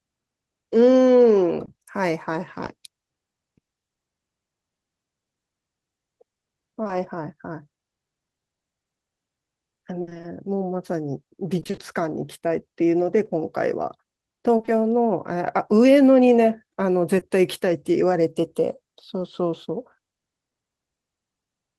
うーん。はいはいはい。はいはいはい。あのね、もうまさに美術館に行きたいっていうので、今回は。東京の、あ、あ上野にね、あの、絶対行きたいって言われてて。そうそうそ